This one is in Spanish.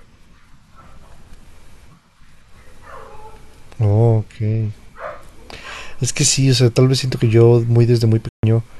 oh, ok. Es que sí, o sea, tal vez siento que yo muy desde muy pequeño